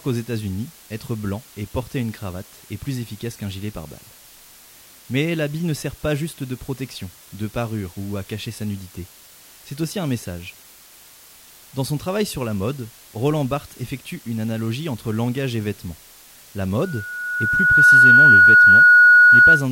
qu'aux États-Unis, être blanc et porter une cravate est plus efficace qu'un gilet pare-balles. Mais l'habit ne sert pas juste de protection, de parure ou à cacher sa nudité. C'est aussi un message. Dans son travail sur la mode, Roland Barthes effectue une analogie entre langage et vêtements. La mode, et plus précisément le vêtement, n'est pas un